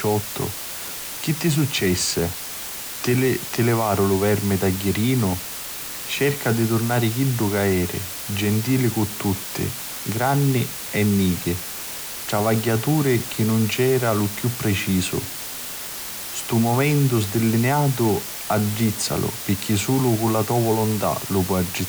picciottu. Chi ti successi? Ti livaru lu vermi tagghiarinu? Cerca di turnari chiddu ca eri, gentili cu tutti, granni e nichi, travagghituri chi nun c'era lu precisu. Stu mumentu sdilliniatu addrizzalu pirchì sulu cu la to volontà lu poi